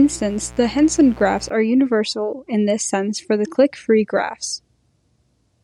instance, the Henson graphs are universal in this sense for the -clique-free graphs.